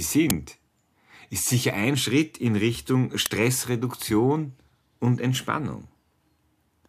sind, ist sicher ein Schritt in Richtung Stressreduktion und Entspannung.